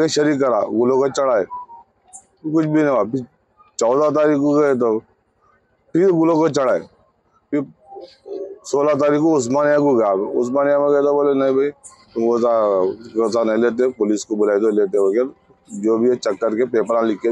गया शरीर करा वो लोग चढ़ाए कुछ भी नहीं हुआ फिर चौदह तारीख को गए तो फिर वो लोग चढ़ाए फिर सोलह तारीख को उस्मानिया को गया उस्मानिया में गए तो बोले नहीं भाई तुम रोजा नहीं लेते पुलिस को बुलाए तो लेते वगैरह जो भी है चक्कर के पेपर लिख के